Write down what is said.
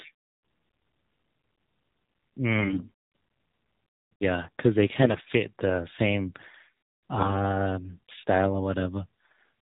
Mm, yeah. Because they kind of fit the same um style or whatever.